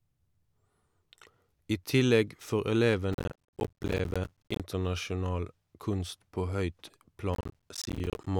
I tillegg får elevene oppleve internasjonal kunst på høyt plan, sier